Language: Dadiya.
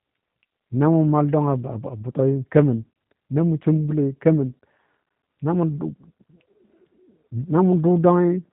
na mʊ mal dwang a bʊtɔi kəmən, na mʊ sum bulei kemən, na mʊ dʊ dwangi